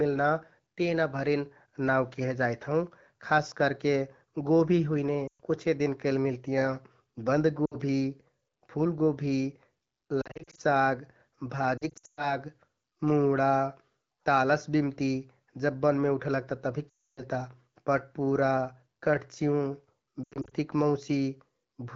मिलना तेना भरिन नाउँ केहे जाइत हौं । खास करके गोभि हुइने कुछे दिनकेल मिल्तियाँ । बन्दगोभि, फुलगोभि, लाहिक साग, भाजिक साग, मुडा, तालस बिम्ति जब बनमे उठे लगता तभिकेल मिलता । पटपुरा, कटचिउँ, बिम्तिक मौसी,